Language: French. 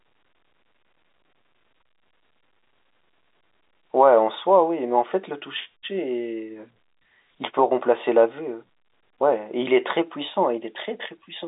ouais, en soi, oui, mais en fait, le toucher, euh, il peut remplacer la vue. euh. Ouais, et il est très puissant, il est très très puissant.